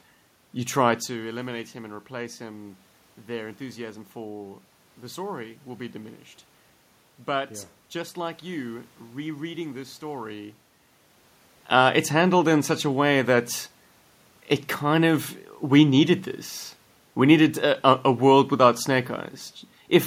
You try to eliminate him and replace him. Their enthusiasm for the story will be diminished. But yeah. just like you, rereading this story, uh, it's handled in such a way that it kind of we needed this. We needed a, a, world without snake eyes, if